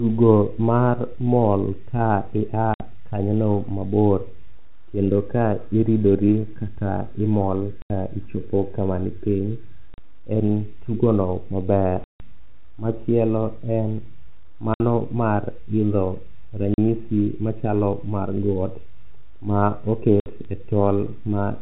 Tugo mar mol ka ia kanyono mabor kendo ka iridori kata imol ka ichopo kama ni piny en tugono maber. Machielo en mano mar gindho ranyisi machalo mar got ma oket e tol ma